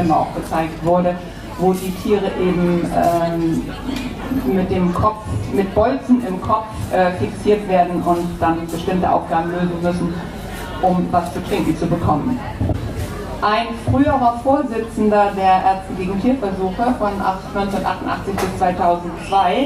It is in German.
auch gezeigt wurde wo die Tiere eben ähm, mit dem Kopf, mit Bolzen im Kopf äh, fixiert werden und dann bestimmte Aufgaben lösen müssen, um was zu trinken zu bekommen. Ein früherer Vorsitzender der Ärzte gegen Tierversuche von 1988 bis 2002,